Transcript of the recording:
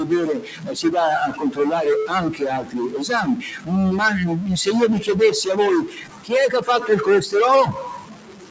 vedere, eh, si va a controllare anche altri esami, ma mm, se io vi chiedessi a voi chi è che ha fatto il colesterolo?